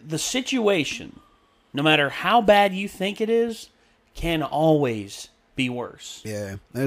the situation no matter how bad you think it is, can always be worse. Yeah. And